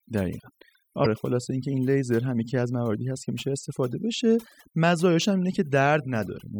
دقیقا آره خلاصه اینکه این لیزر هم یکی از مواردی هست که میشه استفاده بشه مزایاش هم اینه که درد نداره